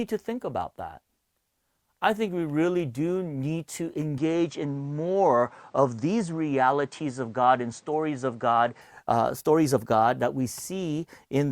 need to think about that. I think we really do need to engage in more of these realities of God and stories of God, uh, stories of God that we see in